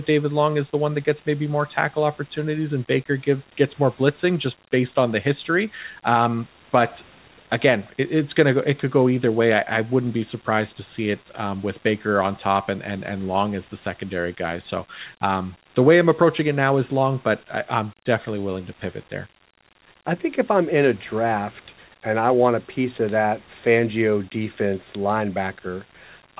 David Long is the one that gets maybe more tackle opportunities, and Baker give, gets more blitzing just based on the history. Um, but again, it, it's gonna go. It could go either way. I, I wouldn't be surprised to see it um, with Baker on top and and and Long as the secondary guy. So um, the way I'm approaching it now is Long, but I, I'm definitely willing to pivot there. I think if I'm in a draft and I want a piece of that Fangio defense linebacker,